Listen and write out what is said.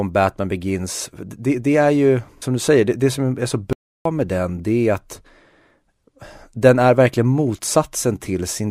om Batman Begins. Det, det är ju, som du säger, det, det, som är så bra med den, det är att den är verkligen motsatsen till sin